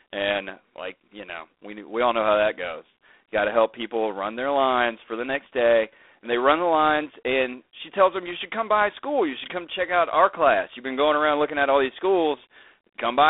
And like, you know, we we all know how that goes. You got to help people run their lines for the next day. And they run the lines and she tells them you should come by school. You should come check out our class. You've been going around looking at all these schools. Come by